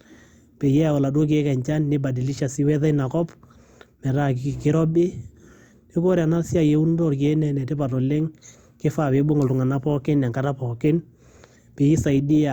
peyie eyau laduo keek enchan nibadilisha sii weather ina kop metaa kirobi. Neeku ore ena siai eunoto orkeek nee ene tipat oleng' kifaa piibung' iltung'anak pookin enkata pookin pee isaidia